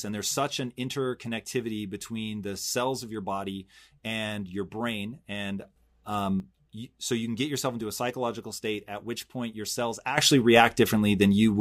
and there's such an interconnectivity between the cells of your body and your brain and um, so you can get yourself into a psychological state at which point your cells actually react differently than you